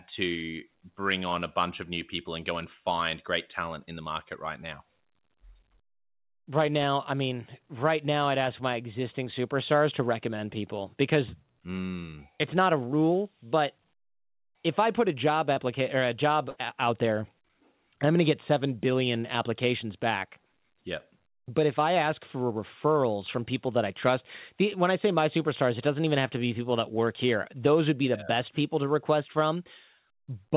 to bring on a bunch of new people and go and find great talent in the market right now? right now, I mean, right now, I'd ask my existing superstars to recommend people because mm. it's not a rule, but if I put a job application or a job a- out there, I'm going to get 7 billion applications back. Yep. But if I ask for referrals from people that I trust, the, when I say my superstars, it doesn't even have to be people that work here. Those would be the yeah. best people to request from.